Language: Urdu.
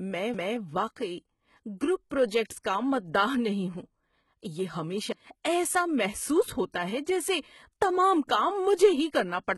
میں واقعی گروپ پروجیکٹس کا مداح نہیں ہوں۔ یہ ہمیشہ ایسا محسوس ہوتا ہے جیسے تمام کام مجھے ہی کرنا